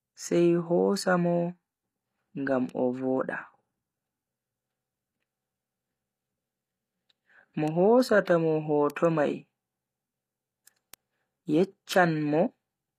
sai hosa mo ngam o voda. Mo hosata mo hoto mai, yecchan mo